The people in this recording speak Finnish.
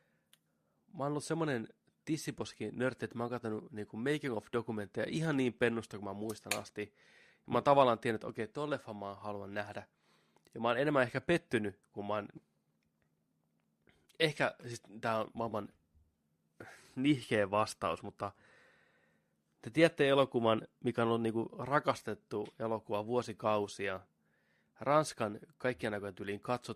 Mä oon ollut semmoinen tissiposki nörtti, että mä oon katsonut niin making of dokumentteja ihan niin pennusta kuin mä muistan asti. Ja mä oon tavallaan tiennyt, että okei, ton leffa mä haluan nähdä. Ja mä oon enemmän ehkä pettynyt, kun mä oon Ehkä, siis tää on maailman nihkeä vastaus, mutta te tiedätte elokuvan, mikä on ollut niin kuin rakastettu elokuva vuosikausia. Ranskan kaikkien aikojen tyyliin katsotun